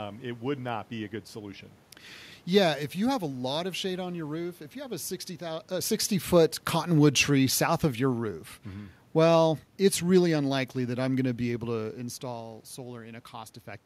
um, it would not be a good solution. Yeah, if you have a lot of shade on your roof, if you have a 60, 000, a 60 foot cottonwood tree south of your roof, mm-hmm. well, it's really unlikely that I'm going to be able to install solar in a cost effective